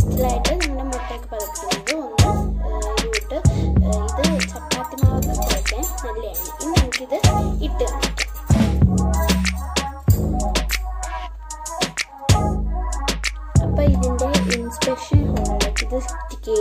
വിസ്റ്റിലായിട്ട് നമ്മുടെ മുട്ടയ്ക്ക് പതക്കുന്നത് ഒന്ന് ഇട്ട് ഇത് ചപ്പാത്തി മാവൊക്കെ കുഴക്കാൻ നല്ലതാണ് ഇനി നമുക്കിത് ഇട്ട് ഇത് സ്റ്റിക്ക്